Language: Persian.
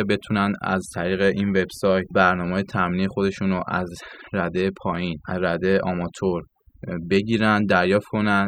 بتونن از طریق این وبسایت برنامه تمنی خودشون رو از رده پایین از رده آماتور بگیرن دریافت کنن